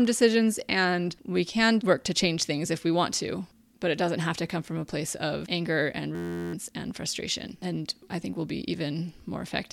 decisions and we can work to change things if we want to but it doesn't have to come from a place of anger and resistance and frustration. And I think we'll be even more effective